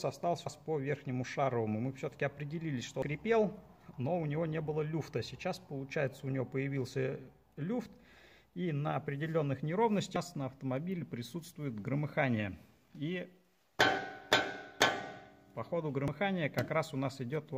остался нас по верхнему шаровому. Мы все-таки определились, что скрипел, но у него не было люфта. Сейчас, получается, у него появился люфт, и на определенных неровностях нас на автомобиле присутствует громыхание. И по ходу громыхания как раз у нас идет